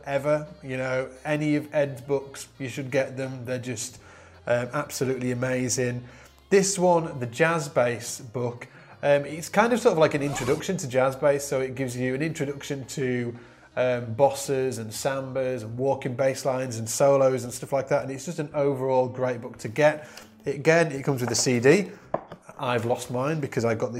ever. You know, any of Ed's books, you should get them. They're just um, absolutely amazing. This one, the jazz bass book, um, it's kind of sort of like an introduction to jazz bass, so it gives you an introduction to um, bossas and sambas and walking bass lines and solos and stuff like that. And it's just an overall great book to get. It, again, it comes with a CD, I've lost mine because I got